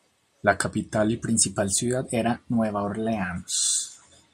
La capital y principal ciudad era Nueva Orleans.